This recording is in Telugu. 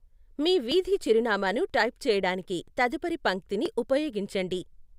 మీ వీధి చిరునామాను టైప్ చేయడానికి తదుపరి పంక్తిని ఉపయోగించండి.